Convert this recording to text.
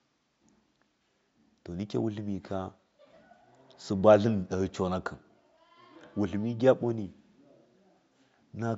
to nika wultlimi ka sia tlindi ɗahi coonakɨ wutlimi gyabona naƙ